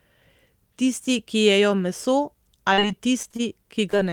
Tisti, ki jejo meso, ali tisti, ki ga ne.